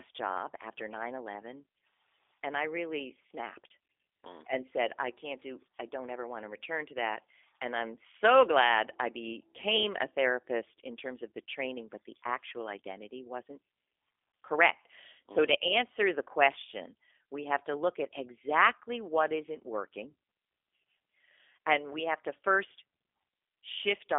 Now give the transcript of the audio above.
job after 9 11, and I really snapped mm. and said, I can't do, I don't ever want to return to that. And I'm so glad I became a therapist in terms of the training, but the actual identity wasn't correct. Mm. So, to answer the question, we have to look at exactly what isn't working. And we have to first shift